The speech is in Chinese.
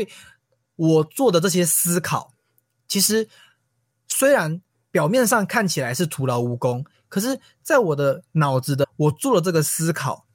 以我做的这些思考，其实虽然表面上看起来是徒劳无功。可是，在我的脑子的我做了这个思考，